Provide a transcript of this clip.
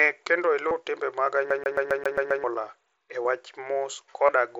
kendo iluw timbe mag anyuola e wach mos koda